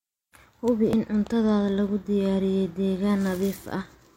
Hubi in cuntada lagu diyaariyay deegaan nadiif ah.